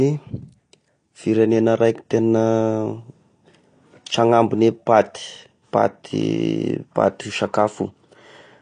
firegnena raiky tegna tranambon'ny paty, paty paty sakafo,